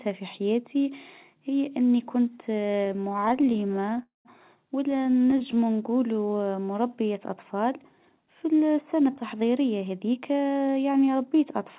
في حياتي: هي إني كنت معلمه ولا نجم نجولوا مربيه أطفال. في السنه التحظيريه هذيك يعني ربيت أطفال